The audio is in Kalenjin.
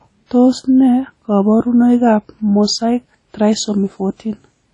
Tos nee koborunoikab Mosaic trisomy 14?